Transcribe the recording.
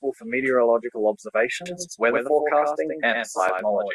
for meteorological observations, weather forecasting and seismology.